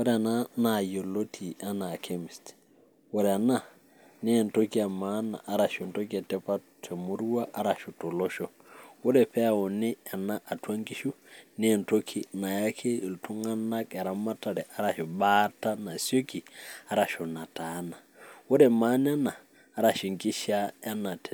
ore ena naayioloti anaa chemist ore ena naa entoki emaana arashu entoki etipat tolosho, ore pee eyauni ena atua nkishu naa entoki, nayaki iltunganak eramatere, arashu baata nasioki, arashu nataana, ore maana ena arashu enkishaa ena